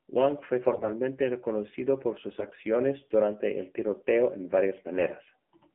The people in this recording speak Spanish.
Wang fue formalmente reconocido por sus acciones durante el tiroteo en varias maneras.